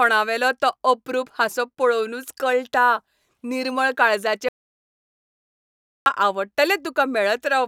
तोंडावेलो तो अप्रूप हांसो पळोवनुच कळटा, निर्मळ काळजाचें आवडटलें तुका मेळत रावपाक.